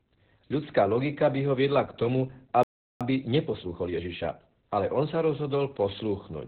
Ľudská logika by ho viedla k tomu, aby neposlúchol Ježiša, ale on sa rozhodol poslúchnuť.